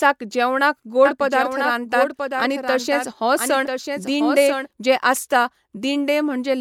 दिसाक जेवणाक गोड पदार्थ रांदतात आनी तशेंच हो सण दिण्डे जे आसता दिण्डे म्हणजे